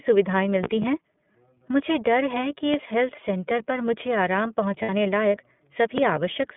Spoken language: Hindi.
सुविधाएं मिलती हैं? मुझे डर है कि इस हेल्थ सेंटर पर मुझे आराम पहुंचाने लायक सभी आवश्यक